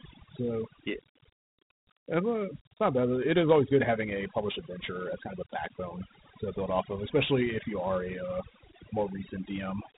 So yeah, it's, a, it's not bad. It is always good having a published adventure as kind of a backbone to build off of, especially if you are a uh, more recent DM.